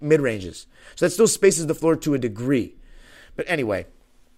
mid ranges. So that still spaces the floor to a degree. But anyway,